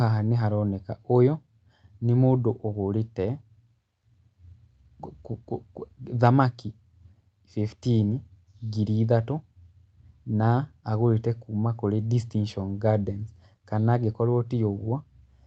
haha nĩ haroneka ũyũ nĩ mũndũ ũgũrĩte thamakĩ, bĩbtini, ngiri ithatũ na agũrĩte kuma kũrĩ Distinction Gardens kana angĩkorwo ti ũguo,